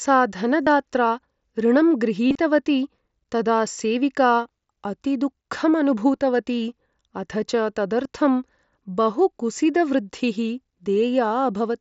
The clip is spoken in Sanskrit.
सा धनदात्रा ऋणं गृहीतवती तदा सेविका अतिदुःखम् अनुभूतवती अथ च तदर्थं बहुकुसीदवृद्धिः देया अभवत्।